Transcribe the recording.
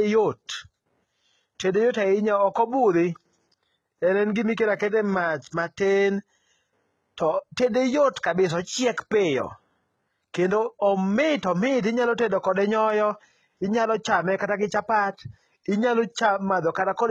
yot. Tede yot ahinya, ok obudhi. En en gima iketo aketa e mach matin, to tede yot kabisa. Ochiek piyo, kendo omit omit inyalo tedo kode nyoyo, inyalo chame kata gi chapat, inyalo chamo madho kata kode